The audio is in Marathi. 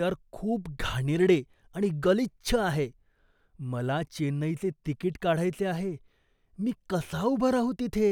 खूप घाणेरडे आणि गलिच्छ आहे. मला चेन्नईचे तिकीट काढायचे आहे, मी कसा उभा राहू तिथे?